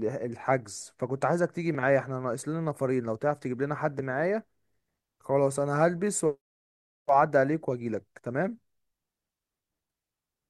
الحجز فكنت عايزك تيجي معايا احنا ناقص لنا نفرين لو تعرف تجيب لنا حد معايا خلاص انا هلبس واعدي عليك واجيلك تمام